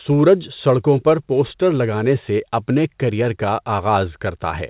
سورج سڑکوں پر پوسٹر لگانے سے اپنے کیریئر کا آغاز کرتا ہے۔